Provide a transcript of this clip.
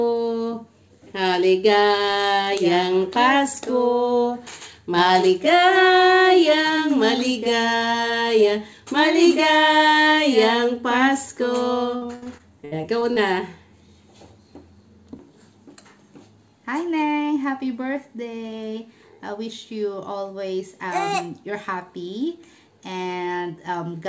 maligayang Pasko. Maligayang, maligaya, maligayang Pasko. Eh, ikaw na. Hi, Nay! Happy birthday! I wish you always um, you're happy and um,